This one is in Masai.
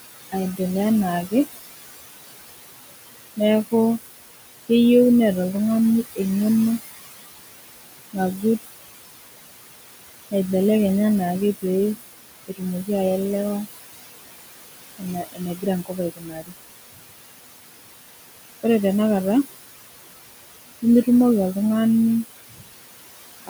aendelea anaake. neeku keyieu neeta oltungani engeno nagut naibelekenye anaake pee etumoki aelewa enegira enkop aikunari. ore tenakata nemitumoki oltungani